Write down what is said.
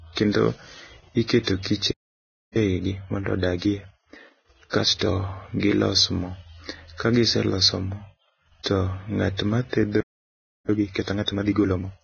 kendo iketo kich e igi mondo odagie, kasto gilos mo. Ka giseloso mo, to ng'at ma thedhogi kata ng'at ma dhi golo mo,